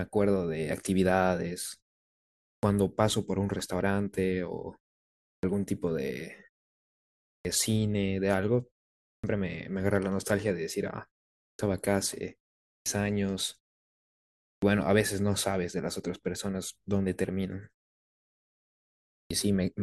acuerdo de actividades, o cuando paso por un restaurante o, algún tipo de, de cine, de algo, siempre me, me agarra la nostalgia de decir, ah, yo estaba acá hace 10 años bueno, a veces no sabes de las otras personas dónde terminan sí, me,